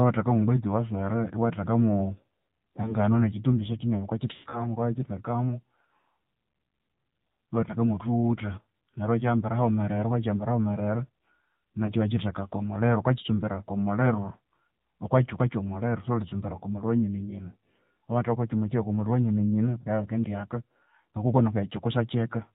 iwathekamu omugati owaswere, iwathekamu nganu nekyithumbisha kyinyoho wukakyitheka wukakyithekamu, iwatheka mothuwutha, neryu iwakyihambira haghumerere nakyu iwakyitheka okwa muliro wukakyitsumbira okwamuliru, okwakyuka kyomuliru, siwulhitsumbira okwa mulhiru wanyine nyine. Wamatheka ko muliru wanyine nyine ihakendiaka ngokuwukanalangira ekyikusa kyeka